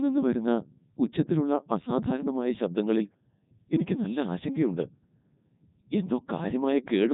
നിന്ന് വരുന്ന ഉച്ചത്തിലുള്ള അസാധാരണമായ ശബ്ദങ്ങളിൽ എനിക്ക് നല്ല ആശങ്കയുണ്ട്, എന്തോ കാര്യമായ കേട്